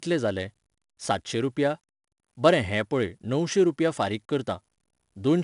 कितले जाले? सातशें रूपया? बरें हें पळय, णवशें रूपया फारीक करतां. दोनशें